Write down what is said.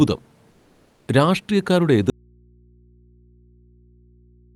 , രാഷ്ട്രീയക്കാരുടെ എതിർപ്പ്